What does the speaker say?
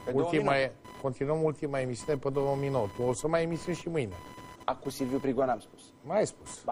pe ultima, e... continuăm ultima emisiune pe 2009. Tu o să mai emisiuni și mâine. A, cu Silviu Prigoană am spus. Mai ai spus. Ba